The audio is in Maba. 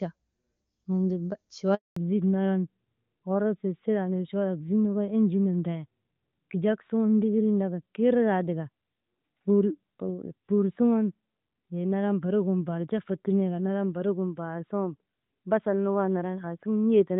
suŋun ti chuwal absik naran hor sesel andrii chuwal absik nu kaa enjii nun ndayan, kijak suŋun ndiŋirin laka kiraa tika «hesitation » kuur suŋun wey naran barigin baar jafa tirŋaka naran barigin baar suŋun. Basal nu kaa naran aasuŋun n̰iyee tenee